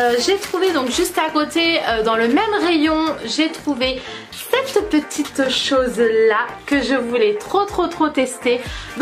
j'ai trouvé donc juste à côté, euh, dans le même rayon, j'ai trouvé cette petite chose là que je voulais trop trop trop tester.